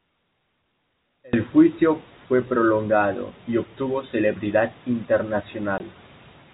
El juicio fue prolongado y obtuvo celebridad internacional.